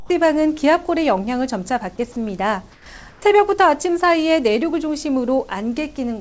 지방은 기압골의 영향을 점차 받겠습니다. 새벽부터 아침 사이에 내륙을 중심으로 안개 끼는